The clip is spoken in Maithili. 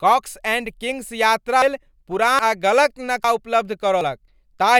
कॉक्स एंड किंग्स यात्रा लेल पुरान आ गलत नक्शा उपलब्ध करौलक ताहि